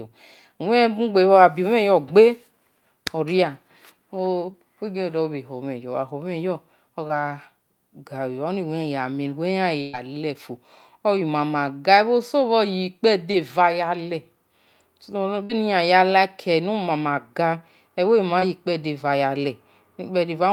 dosunemhen yo gbe oria oni uwi yan ghi ya lefo omama gha obho-eso bho yi-ukpe-va ya he bhe niyan ya like ehe elukpedeva